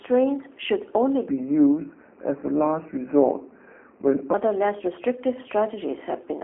restraints should only be used as a last resort when other less restrictive strategies have been